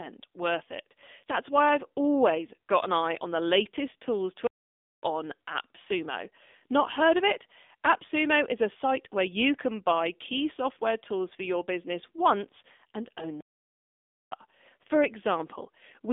worth it. That's why I've always got an eye on the latest tools to on AppSumo. Not heard of it? AppSumo is a site where you can buy key software tools for your business once and own For example, we